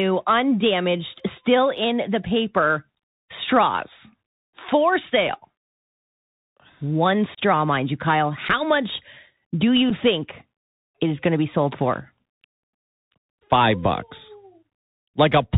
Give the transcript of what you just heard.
new, undamaged, still in the paper straws for sale. One straw, mind you, Kyle. How much do you think it is going to be sold for? Five bucks like a